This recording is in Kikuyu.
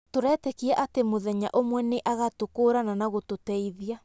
Tũretĩkia atĩ mũthenya ũmwe nĩ agatũkũrana na gũtũteithia.